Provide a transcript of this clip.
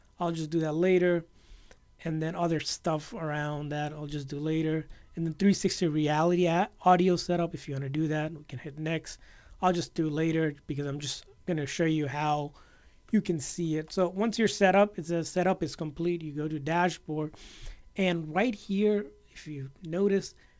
I'll just do that later. And then other stuff around that I'll just do later. And then 360 reality audio setup, if you want to do that, we can hit next. I'll just do later because I'm just going to show you how you can see it. So once your setup, it says setup is complete. You go to dashboard and right here, if you notice,